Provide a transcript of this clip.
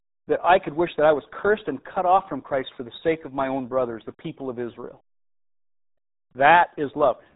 That I could wish that I was cursed and cut off from Christ for the sake of my own brothers, the people of Israel. That is love.